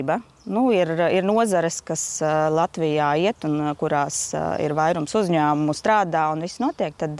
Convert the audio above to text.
Nu, ir, ir nozares, kas Latvijā iet un kurās ir vairums uzņēmumu strādā un viss notiek. Tad,